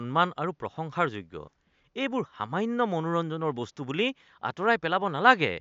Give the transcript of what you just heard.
সন্মান আৰু প্ৰশংসাৰ যোগ্য, এইবোৰ সামান্য মনোৰঞ্জনৰ বস্তু বুলি আঁতৰাই পেলাব নালাগে।